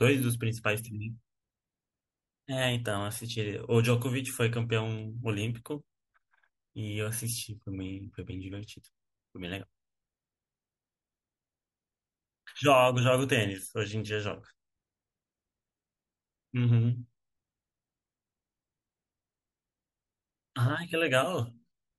dois dos principais também. É, então, assisti. ele. O Djokovic foi campeão olímpico e eu assisti, foi bem, foi bem divertido. Foi bem legal. Jogo, jogo tênis. Hoje em dia jogo. Uhum. Ai, que legal.